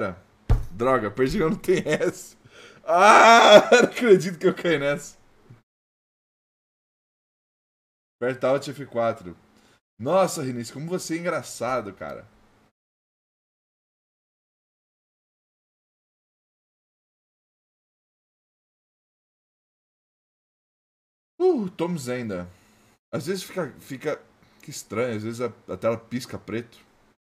Droga, Perdigão não tem S. Ah, não acredito que eu caí nessa. Aperta Alt F4. Nossa, Rinis, como você é engraçado, cara. Uh, Tom Zenda. Às vezes fica, fica que estranho, às vezes a, a tela pisca preto.